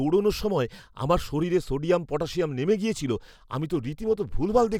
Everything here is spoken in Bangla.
দৌড়ানোর সময় আমার শরীরে সোডিয়াম পটাশিয়াম নেমে গিয়েছিল, আমি তো রীতিমতো ভুলভাল